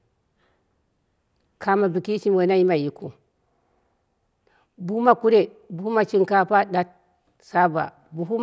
Kame bikii shini woi na yimai yikɨu, bugu ma kugu ma shinkapa ɗat shaba, bugu